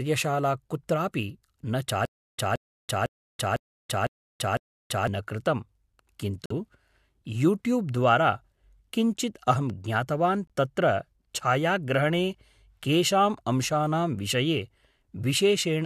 कुत्रापि न चालिता न कृतं किन्तु यूट्यूब् द्वारा किञ्चिद् अहं ज्ञातवान् तत्र छायाग्रहणे केषां अंशानां विषये विशेषेण